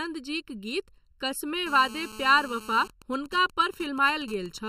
आनन्दजीक गीत 'कसमें वादे प्यार वफा' हुनका पर फिल्मायल गेल